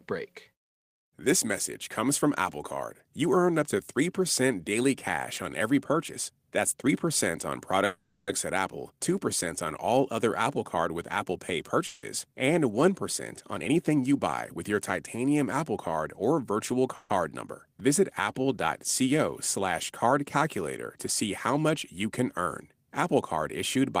break. This message comes from Apple Card. You earn up to 3% daily cash on every purchase. That's 3% on products at Apple, 2% on all other Apple Card with Apple Pay purchases, and 1% on anything you buy with your titanium Apple Card or virtual card number. Visit apple.co slash card calculator to see how much you can earn. Apple Card issued by